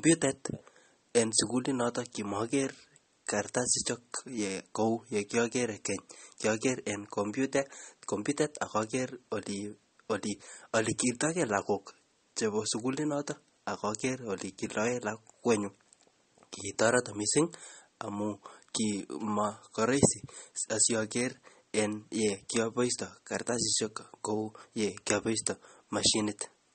komputet en sugulit notok neki makiger kartasishek kouyon kiager en komputet akager ole kildoy gei lagok chepo sugulit notok akager ole kildoy gei lakwenyun kitoret mising' amun kimarahisi asiyager en kiapoistoy kartasishek kouyo kiapoistoy mashinit.